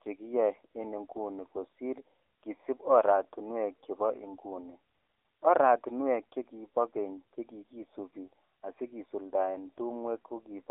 che kiyo en inguni kosir kisip oratiwek chebo inguni oratiwe chekibo keny chekikisip asikisuldaen tumwwek ko kibo